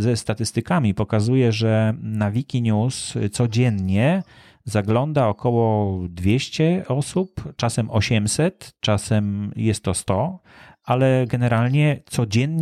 ze statystykami pokazuje, że na Wikinews codziennie zagląda około 200 osób, czasem 800, czasem jest to 100, ale generalnie codziennie